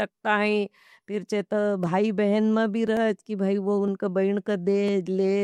रखता हैं। फिर छे तो भाई बहन में भी राहत की भाई वो उनका बहिन का डेज लेज।